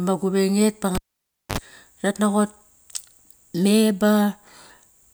ama guveng et pang rat naqot, me ba